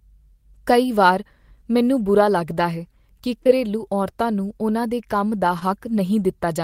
ਕਈ ਵਾਰ ਮੈਨੂੰ ਬੁਰਾ ਲੱਗਦਾ ਹੈ ਕੀ ਘਰੇਲੂ ਔਰਤਾਂ ਨੂੰ ਉਨ੍ਹਾਂ ਦੇ ਕੰਮ ਦਾ ਹੱਕ ਨਹੀਂ ਦਿੱਤਾ